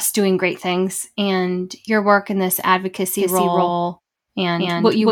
doing great things. And your work in this advocacy role and what you